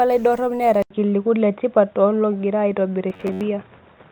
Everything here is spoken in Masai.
palai dorrop neeta irkiliku letipat toologira aitiborr sheria.